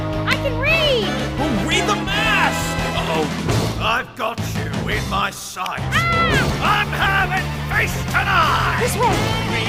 I can read! Well, read the mass! Uh-oh. I've got you in my sight. Ah! I'm having fish tonight! This way! Read